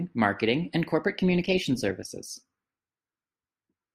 marketing, and corporate communications services.